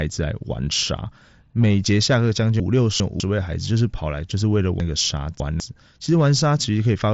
子来玩沙。每节下课将近五六十位孩子，就是跑来就是为了玩那个沙子。其实玩沙其实可以发